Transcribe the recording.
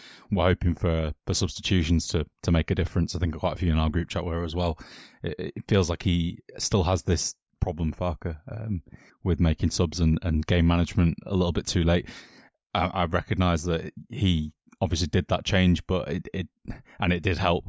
were hoping for, the substitutions to, to make a difference. I think quite a few in our group chat were as well. It, it feels like he still has this problem, Farke, um, with making subs and, and game management a little bit too late. I, I recognise that he obviously did that change, but it, it, and it did help.